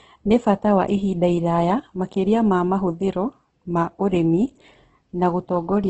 Nĩ bata wa ihinda iraya makĩria ma mahũthĩro ma ũrĩmi na gũtongoria